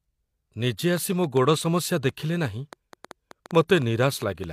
ନିଜେ ଆସି ମୋ ଗୋଡ଼ ସମସ୍ୟା ଦେଖିଲେ ନାହିଁ, ମୋତେ ନିରାଶ ଲାଗିଲା।